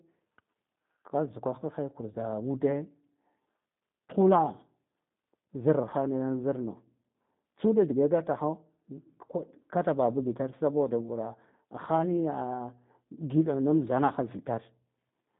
ka zuga kargheyud ka ude tkhula zir arhan zirno tsuɗa dige gatcho ka da baha bgitar saboda wur haliya ngiɗanaha amthanaha zitar